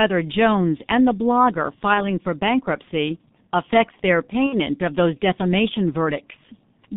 whether Jones and the blogger filing for bankruptcy affects their payment of those defamation verdicts.